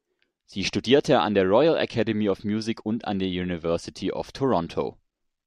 Sie studierte an der Royal Academy of Music und an der University of Toronto.